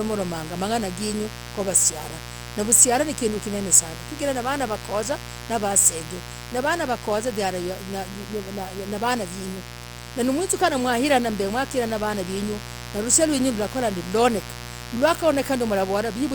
mromb mang'ana ngenuu ya na vusilah ninduu kinene sanah chigirah nivanaa waseng na wakozah navanah wakozah there nivanaa mwizukana mwakuraha mb mwakwirana vana venuu narusia venuu lilakorah ndii lilaonekah kwa kaonandio mkavolah mvili